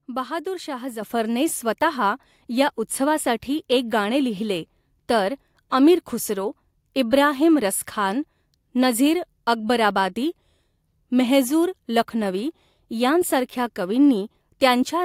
बहादूर शाह जफरने स्वतहा या उत्सवासाठी एक गाणे लिहिले, तर अमीर खुसरो, इब्राहिम रसखान, नझीर अकबराबादी, मेहजूर लखनवी यांसारख्या कवींनी त्यांच्या